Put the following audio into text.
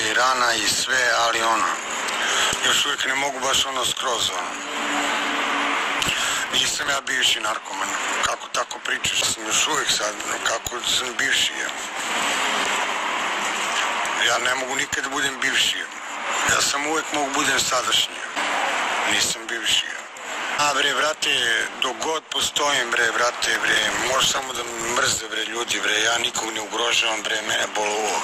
i rana i sve, ali ono, još uvijek ne mogu baš ono skroz, ono. Nisam ja bivši narkoman. Kako tako pričaš? Sam još uvek sad, kako sam bivši ja. Ja ne mogu nikad da budem bivši. Ja sam uvek mogu da budem sadašnji. Nisam bivši. A bre, brate, dok god postojim, bre, brate, bre, može samo da mrze, bre, ljudi, bre, ja nikog ne ugrožavam, bre, mene bolo uvo,